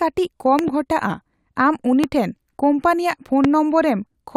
ᱠᱟᱹᱴᱤᱪ ᱠᱚᱢ ᱜᱷᱚᱴᱟᱜᱼᱟ, ᱟᱢ ᱩᱱᱤ ᱴᱷᱮᱱ ᱠᱳᱢᱯᱟᱱᱤ ᱟᱜ ᱯᱷᱳᱱ ᱱᱚᱝᱵᱚᱨ ᱮᱢ